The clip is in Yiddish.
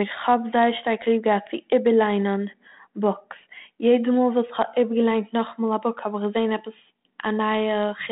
איך האב זייער שטארק ליב געהאט צו איבערליינען בוקס, יעדע מאל וואס איך האב איבערגעליינט נאכאמאל א בוק האב איך געזעהן עפעס א נייע